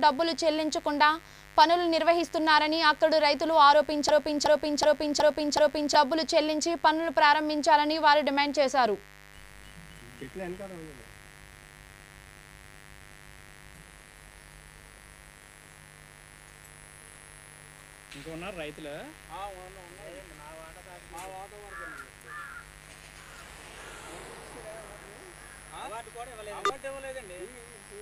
డబ్బులు చెల్లించకుండా పనులు నిర్వహిస్తున్నారని అక్కడి రైతులు ఆరోపించారు డబ్బులు చెల్లించి పనులు ప్రారంభించాలని వారు డిమాండ్ చేశారు ఇంకొన్నారు ఉన్నారు రైతులు మా మా కూడా ఇవ్వలేదు ఇవ్వలేదండి